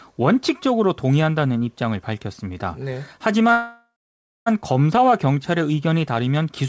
원칙적으로 동의한다는 입장을 밝혔습니다. 네. 하지만 검사와 경찰의 의견이 다르면 기소가